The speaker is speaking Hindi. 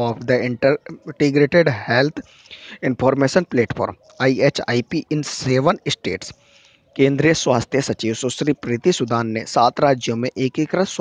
of the inter integrated health the platform I H I P in seven states केंद्रीय स्वास्थ्य सचिव सुश्री प्रीति सुदान ने सात राज्यों में एकीकृत